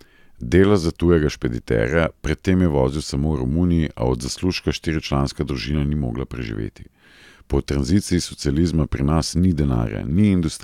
Dela za tujega špediterja, predtem je vozil samo v Romuniji, a od zaslužka štiričlanska družina ni mogla preživeti: 'Po tranziciji iz socializma pri nas ni denarja, ni